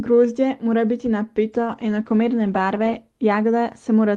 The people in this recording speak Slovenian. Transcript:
Grozdje mora biti napeto, enakomerne barve, jagoda se mora